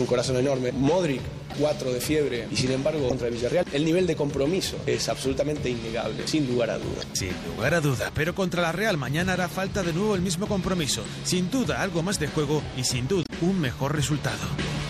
un corazón enorme. Modric 39-4 de fiebre y sin embargo contra el Villarreal. El nivel de compromiso es absolutamente innegable, sin lugar a duda. Sin lugar a duda, pero contra la Real mañana hará falta de nuevo el mismo compromiso. Sin duda algo más de juego y sin duda un mejor resultado.